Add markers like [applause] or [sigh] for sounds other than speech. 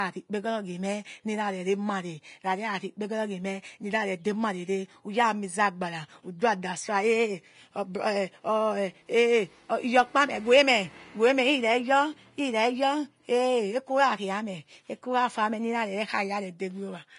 rikpeghoro ghi meh nurare ri emare rari hara rikpe ghorogimeh nurare dem are ne uyamiza agbama who sir ada suwa eeh or bro iyor [noise] kpa mee wemeh wemeh ireyor ireyor eh ekurariameh ekura fameh rirare rekha ya dewe owa